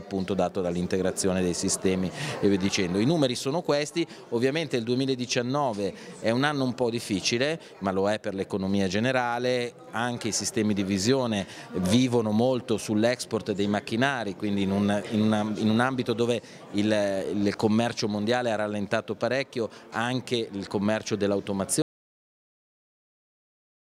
appunto dato dall'integrazione dei sistemi e via dicendo. I numeri sono questi, ovviamente il 2019 è un anno un po' difficile, ma lo è per l'economia generale, anche i sistemi di visione vivono molto sull'export dei macchinari, quindi in un, in una, in un ambito dove il, il commercio mondiale ha rallentato parecchio, anche il commercio dell'automazione indiretto